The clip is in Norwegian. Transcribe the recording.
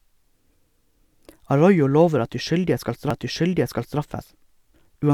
Arroyo lover at de skyldige skal straffes,